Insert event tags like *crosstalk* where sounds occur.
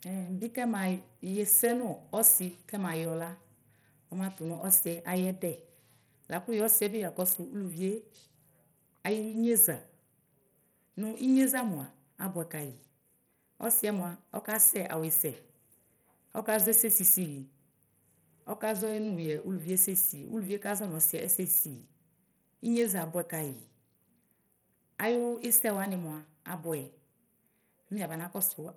b̭̌ɩ kɛma yɔ yɛ sɛnʋ ɔsɩ kɛmayɔ la *unintelligible* nʋ ɔsɩ ayɛdɛ lakʋ yɛ ɔsiɛ bi yakɔsʋ ʋlʋvie ayineza nʋ inyeza mʋa abʋɛ kayi ɔsiɛ mʋa ɔkasɛ awʋ isɛ ɔkazɔ ɛsɛsisi ɔkazɔ nʋ yɛ ʋlʋvie ɛsɛ sisi ʋlʋvie kazɔ nʋyɛ ɔsiɛ ɛsɛsisi inyeza abʋɛ̰̃ kayi ayʋ ɩsɛwani mʋa abʋɛ nʋ yaba nakɔsʋ